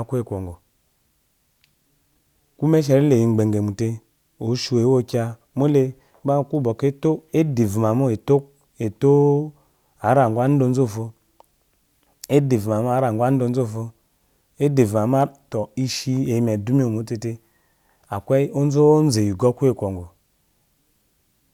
kuye kwɔgu ko umesheri leyi gbegemute oshiwu qwokiya mole gba aku we do ivuma mro eto arala gu ozufo edevuma ishi eyimeduma iwonro tete eyi ugɔ kuye kwɔ gu.